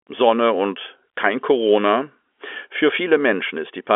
Sonne und kein Corona. Für viele Menschen ist die